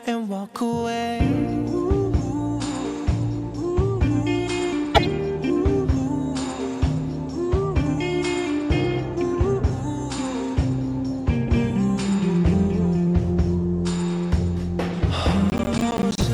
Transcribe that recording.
and walk away